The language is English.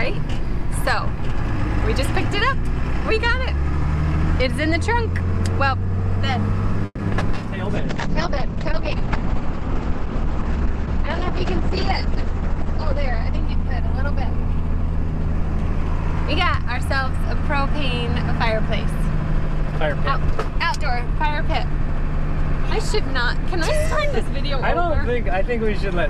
right? So, we just picked it up. We got it. It's in the trunk. Well, bed. Tail bed. Tail bed. Tailgate. I don't know if you can see it. Oh, there. I think you could a little bit. We got ourselves a propane fireplace. Fire pit. Out, outdoor fire pit. I should not. Can I sign this video I over? don't think. I think we should let